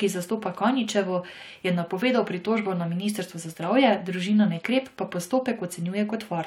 ki zastopa Kaničevo, je napovedal pritožbo na ministrstvo za zdravje, družina Nekrep pa postopek ocenjuje kot